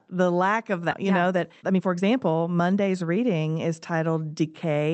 the lack of You yeah. know, that, I mean, for example, Monday's reading is titled Decay